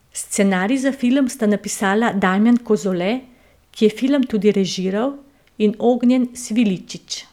Scenarij za film sta napisala Damjan Kozole, ki je film tudi režiral, in Ognjen Sviličić.